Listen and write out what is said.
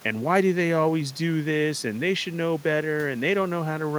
And why do they always do this? And they should know better. And they don't know how to run